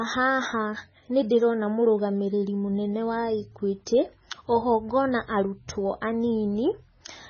haha nĩ ndĩrona mũrũgamĩrĩri mũnene wa Equity, oho ngona arutwo anini,